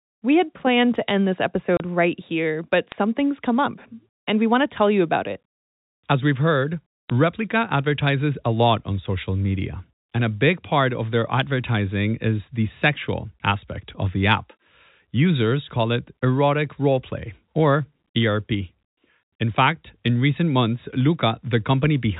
We had planned to end this episode right here, but something's come up, and we want to tell you about it. As we've heard, Replika advertises a lot on social media, and a big part of their advertising is the sexual aspect of the app. Users call it erotic roleplay, or ERP. In fact, in recent months, Luka, the company